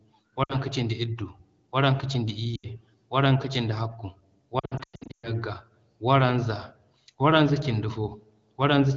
waranka cindi iddu, waranka cindi iyye, waranka cindi hakku, waranka cindi yagga, waranza. Waranza cindi fo, waranza